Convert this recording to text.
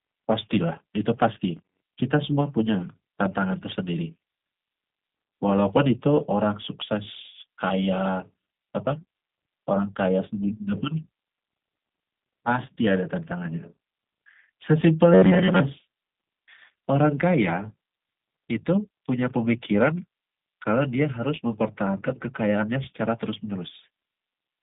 Pastilah, itu pasti. Kita semua punya tantangan tersendiri. Walaupun itu orang sukses kaya apa orang kaya sebelumnya pun pasti ada tantangannya. Sesimpel ini aja Mas. Orang kaya itu punya pemikiran kalau dia harus mempertahankan kekayaannya secara terus-menerus.